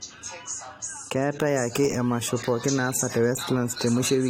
keetae ake emasho pooki naasa te westlands te mwisho e